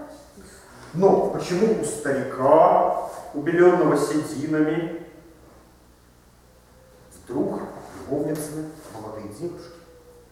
почти. Но почему у старика, убеленного сединами, вдруг любовницы молодые девушки?